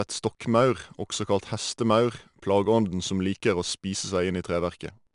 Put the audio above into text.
sett stokkmaur, også kalt hestemaur, plageånden som liker å spise seg inn i treverket?